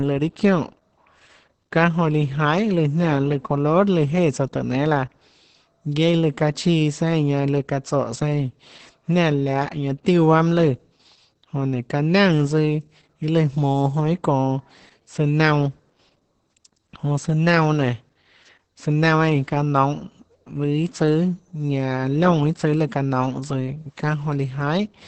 lùã raâ çionè çánhã jonã líã jaihà lùã jniánã lùã color líã jéã tsouã tùhå nénâ laã guiaâ iã lùã çaã chiã søã eínã ñanã iã lùã çaã tsóhå søã eínã jniánã liahã ñanã tiuã mønâ lùã jonã nénå çaã naùnã tsøã lùã jmonå jonã iâ çonå søã naunã jonã søã naunã nénå søã naunã eínã çaã nounhå lùã iâ tsùâ ñanã liónã iâ tsù lùã çaã nounhå tsøã çáhã jonã líã jaihà